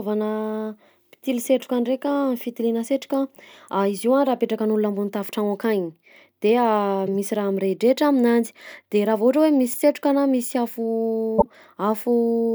fitaovana mpitily setroka ndraika am'fitiliana setroka: izy io a raha apetrakan'olona ambony tafon-tragno akagny, de misy raha mirehidrehitra aminanjy de raha vao ohatra hoe misy setroka na misy afo afo